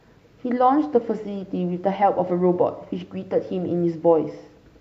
he launched the facility with the help of a robot which greeted him in his voice